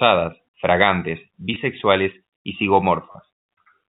rosadas, fragantes, bisexuales y zigomorfas.